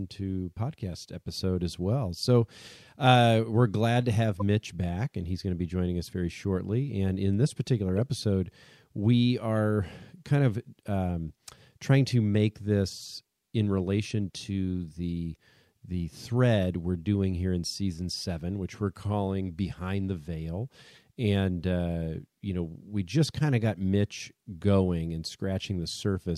to podcast episode as well. So uh, we're glad to have Mitch back, and he's going to be joining us very shortly. And in this particular episode, we are kind of um, trying to make this in relation to the the thread we're doing here in season seven, which we're calling Behind the Veil and uh, you know we just kind of got mitch going and scratching the surface